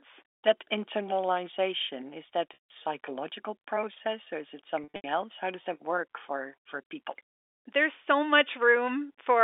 That internalization, is that psychological process or is it something else? How does that work for, for people? There's so much room for